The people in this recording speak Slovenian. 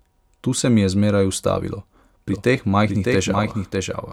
Tu se mi je zmeraj ustavilo, pri teh majhnih težavah.